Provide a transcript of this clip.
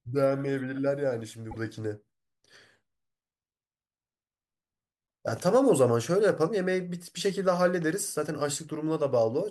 Beğenmeyebilirler yani şimdi buradakini. Ya tamam o zaman şöyle yapalım. Yemeği bir, bir şekilde hallederiz. Zaten açlık durumuna da bağlı. o.